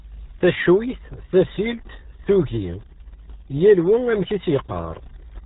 Taccuyt, tasilt, tuggi: yal wa amek i as-yeqqar.